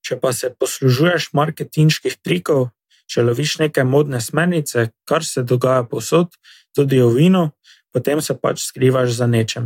Če pa se poslužuješ marketinških trikov, če loviš neke modne smernice, kar se dogaja povsod, tudi v vinu, potem se pa pač skrivaš za nečem.